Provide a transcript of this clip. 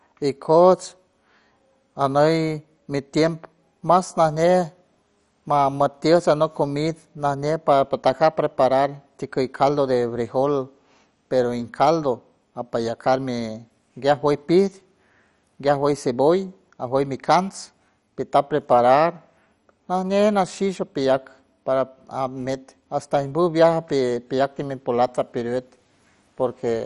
Ikots anoy mi tiempo mas nañej ma matias anok comid nañe pa patiar preparar tikoy caldo de frijol pero en caldo apeyacar mi guieja pis ya juey cebolla ajuey mi cans pitar preparar najñe nashix apiyak para amet hasta envu viaja peyat ti mempolat aperiet porque